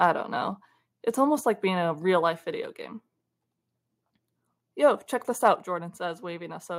I don't know. It's almost like being in a real life video game. Yo, check this out, Jordan says, waving us